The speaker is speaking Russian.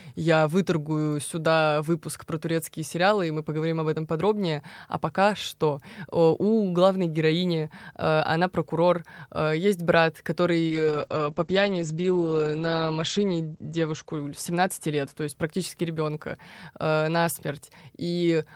я выторгую сюда выпуск про турецкие сериалы, и мы поговорим об этом подробнее. А пока что у главной героини, э, она прокурор, э, есть брат, который э, по пьяни сбил на машине девушку 17 лет, то есть практически ребенка, на смерть. И